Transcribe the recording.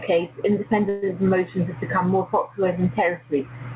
decades, independent promotions have become more popular than territories.